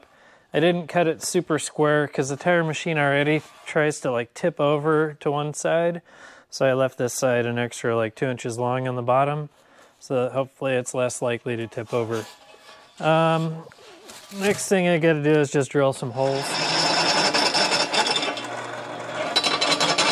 I didn't cut it super square because the tire machine already tries to like tip over to one side. So I left this side an extra like two inches long on the bottom. So hopefully it's less likely to tip over. Um, Next thing I gotta do is just drill some holes.